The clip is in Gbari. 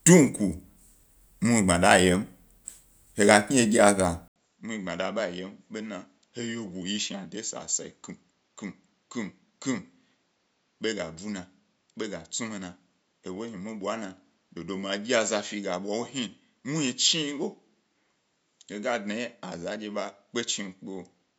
domku muhni gbmada a yom, he ga kni he gi aza muhni gbmada ba a yom bena he wyego yi shna deyi sasu kamkam kamkam, ḃa ga buna, ḃa ga tsumina, ewo hni mi ḃwa na dodo ma dyi azafi ga ḃwa wo hni, muhni chiyilo he ga dnawye a zadye ḃa kpe a chi kpe,